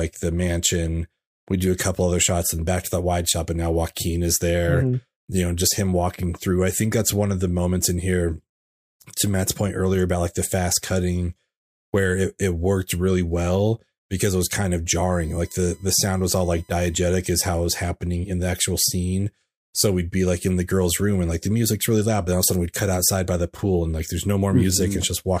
like the mansion. We do a couple other shots and back to that wide shot, but now Joaquin is there. Mm-hmm. You know, just him walking through. I think that's one of the moments in here to Matt's point earlier about like the fast cutting where it, it worked really well because it was kind of jarring. Like the the sound was all like diegetic is how it was happening in the actual scene. So we'd be like in the girls' room and like the music's really loud, but then all of a sudden we'd cut outside by the pool and like there's no more music. Mm-hmm. It's just